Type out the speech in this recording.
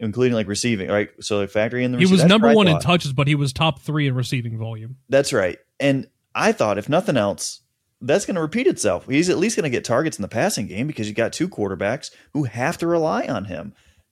including like receiving, right? So like factory in the he rece- was number one in touches, but he was top three in receiving volume. That's right, and I thought if nothing else, that's going to repeat itself. He's at least going to get targets in the passing game because you got two quarterbacks who have to rely on him.